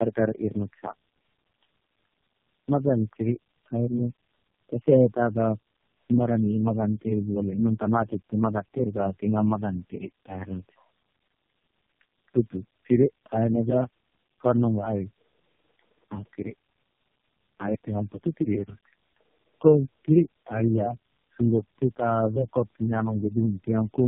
karkar irnu ti, magan tiri aa irnu esee taakaa mbara neyi magan tir wala tamaatim ti magan tirka tiŋ an magan tiri aa irnu ti, butu tiri aa irnu jaa, barnuŋgu ari aa tiri, aa ir tiŋ an butu tiri aa irnu ti, koŋ tiri aa irnu jaa sugok ti taa bee kop ti n̰aaman gudum tiŋ an koŋ